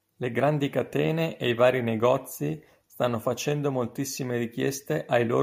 Le grandi catene e i vari negozi stanno facendo moltissime richieste ai loro